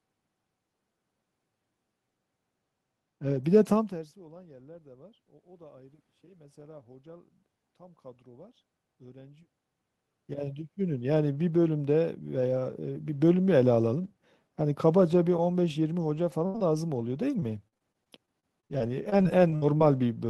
Evet, bir de tam tersi olan yerler de var. O, o da ayrı bir şey. Mesela hoca tam kadro var. Öğrenci yok. yani düşünün yani bir bölümde veya e, bir bölümü ele alalım. Hani kabaca bir 15-20 hoca falan lazım oluyor değil mi? Yani en en normal bir